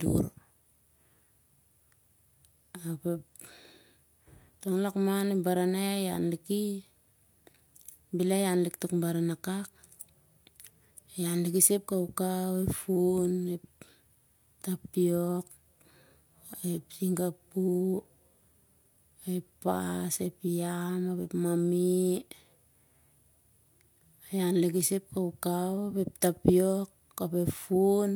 dur. Ap tong lakman ep baran ian liki, bel a ian lik tok baran akak. A ian lik sah ep kaukau ep fun ep tapiok ep singapu ep pas ep yam ap ep mami.